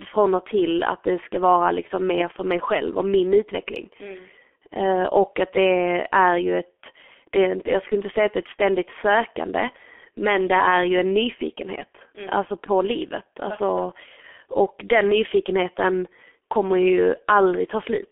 från och till att det ska vara liksom mer för mig själv och min utveckling. Mm. Uh, och att det är ju ett, det är inte, jag skulle inte säga att det är ett ständigt sökande, men det är ju en nyfikenhet, mm. alltså på livet. Alltså, och den nyfikenheten kommer ju aldrig ta slut